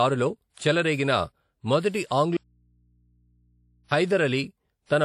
ఆరులో చెలరేగిన మొదటి ఆంగ్లో హైదర్ అలీ తన